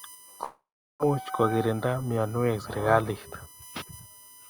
Koimuch kokirinda mianwek sirikalit